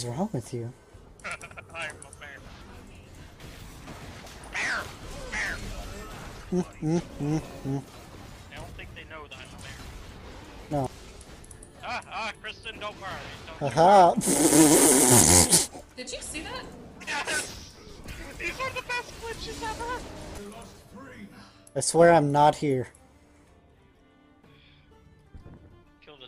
wrong with you? I'm a bear. Bear! Bear! I don't think they know that I'm a bear. No. Ah, ah, Kristen, don't worry. Don't Aha! Did you see that? Yes! These are the best glitches ever! I swear I'm not here.